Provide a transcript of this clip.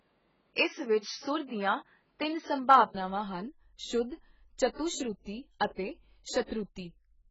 ਇਸ ਵਿਚ ਸੁਰ ਦੀਆਂ ਤਿੰਨ ਸੰਭਾਵਨਾਵਾਂ ਹਨ- ਸ਼ੁੱਧ, ਚਤੁਸ਼ਰੁਤੀ ਅਤੇ ਸ਼ਤਰੂਤੀ।